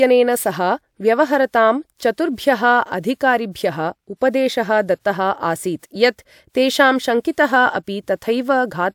इत्यनेन सह व्यवहरतां चतुर्भ्यः अधिकारिभ्यः उपदेशः दत्तः आसीत् यत् तेषां शङ्कितः अपि तथैव